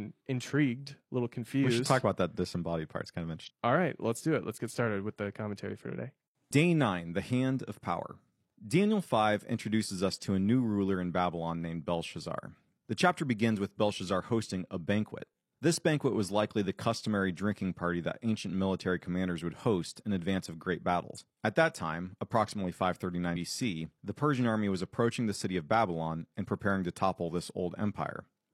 intrigued, a little confused. We should talk about that disembodied part. It's kind of interesting. All right, let's do it. Let's get started with the commentary for today. Day nine, the hand of power. Daniel 5 introduces us to a new ruler in Babylon named Belshazzar. The chapter begins with Belshazzar hosting a banquet. This banquet was likely the customary drinking party that ancient military commanders would host in advance of great battles. At that time, approximately 539 BC, the Persian army was approaching the city of Babylon and preparing to topple this old empire.